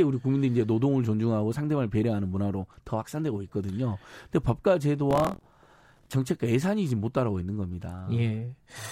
우리 국민들이 이제 노동을 존중하고 상대방을 배려하는 문화로 더 확산되고 있거든요. 근데 법과 제도와 정책과 예산이 지금 못 따라오고 있는 겁니다. 예.